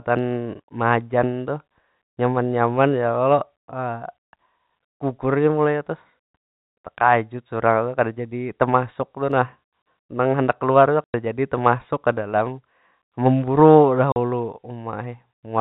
mehajan tuh, nyaman- nyaman ya kalo. Gugur inya mulai atas, tekajut surang. kada jadi temasuk tu nah, nang handak keluar tu kada jadi. Temasuk ke dalam. Memburu dahulu, uma ai